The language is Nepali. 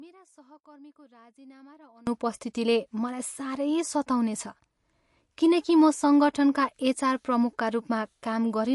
अनुपस्थितिले मलाई सारै सताउनेछ किनकि म सङ्गठनमा एचआर प्रमुखका रूपमा काम